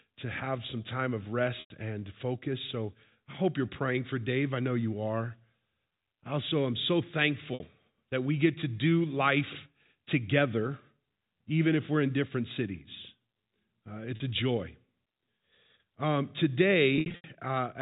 to have some time of rest and focus. So I hope you're praying for Dave. I know you are. Also, I'm so thankful that we get to do life together, even if we're in different cities. Uh, it's a joy. Um, today, uh,